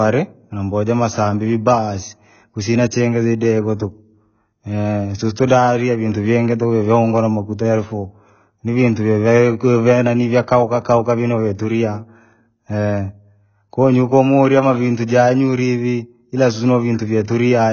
wari! Na mboga za masambi viibasi, kusina chingi zaidi ya ito tuku. sisi tudaniya vintu vingi tuko vyongorya makauta yalufuku, ni vintu vya nanii vyakaukakauka vino vituriya. Konyuu koo moriya mavintu janyuri ivii, ila sinovintu vye tariya